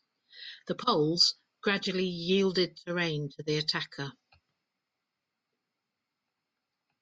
The Poles gradually yielded terrain to the attacker.